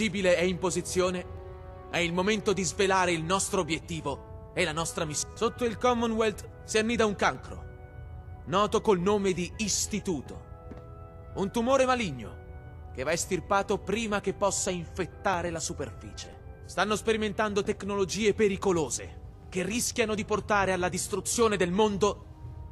dirigibile è in posizione, è il momento di svelare il nostro obiettivo e la nostra missione. Sotto il Commonwealth si annida un cancro, noto col nome di istituto. Un tumore maligno che va estirpato prima che possa infettare la superficie. Stanno sperimentando tecnologie pericolose che rischiano di portare alla distruzione del mondo